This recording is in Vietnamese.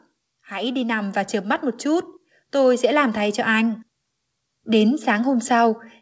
hãy đi nằm và chợp mắt một chút tôi sẽ làm thay cho anh. Đến sáng hôm sau, chàng